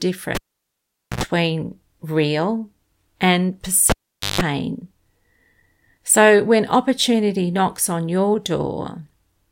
difference between real and perceived pain. So when opportunity knocks on your door,